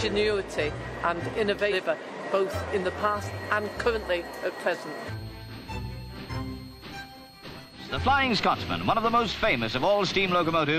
ingenuity and innovation deliver both in the past and currently at present. The Flying Scotsman, one of the most famous of all steam locomotives,